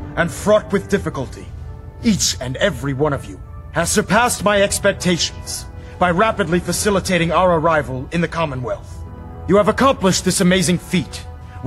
and fraught with difficulty. Each and every one of you has surpassed my expectations by rapidly facilitating our arrival in the Commonwealth. You have accomplished this amazing feat